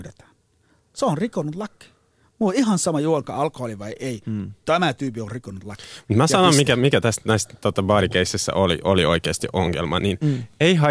pyydetään. Se on rikonnut laki. Mua on ihan sama juolka alkoholi vai ei. Mm. Tämä tyyppi on rikonnut laki. Mä sanon, mikä, mikä tästä näistä tota, baarikeisissä oli, oli oikeasti ongelma. Niin mm. Ei